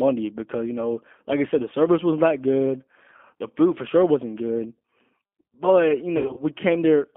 money because, you know, like I said, the service was not good. The food for sure wasn't good. But, you know, we came there